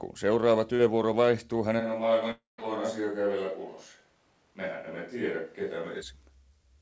kun seuraava työvuoro vaihtuu, hänen on maailman helpoin asia kävellä ulos. Mehän emme tiedä, ketä me etsimme.